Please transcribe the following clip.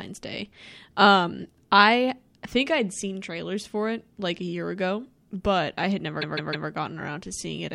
Day. Um, I think I'd seen trailers for it like a year ago, but I had never gotten around to seeing it.